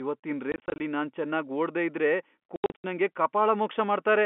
ಇವತ್ತಿನ್ ರೇಸಲ್ಲಿ ನಾನ್ ಚೆನ್ನಾಗ್ ಓಡ್ದೇ ಇದ್ರೆ ಕೋಚ್ ನಂಗೆ ಕಪಾಳಮೋಕ್ಷ ಮಾಡ್ತಾರೆ.